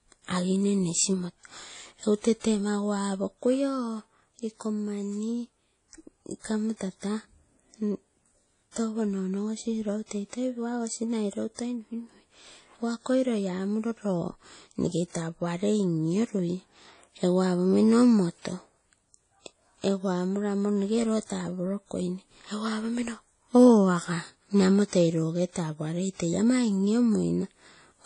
aginee nnesimoto egu teeragu apokui oh iko mani kamo tata, ilou tei toi puagoina ilou toi nuinui, egu akoi loi amuro loo nepe tapualei iouroonui egu apomino amoto kamo nno tapulokuine, oh aga nne tei loge tapualei tei ama lolomuina